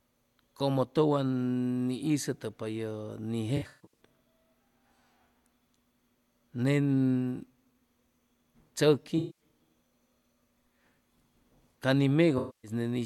como tʉwan ni isʉtʉpa yʉ ni jeycuy nen tzʉqui, ca ni megʉye'is ne ni